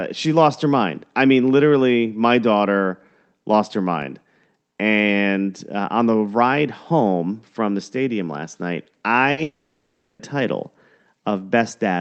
she lost her mind. I mean, literally, my daughter lost her mind. And uh, on the ride home from the stadium last night, I title of Best Dad